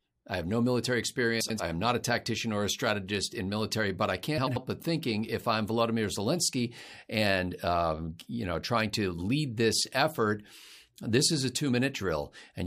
I have no military experience. I am not a tactician or a strategist in military, but I can't help but thinking if I'm Volodymyr Zelensky and um, you know trying to lead this effort this is a two minute drill, and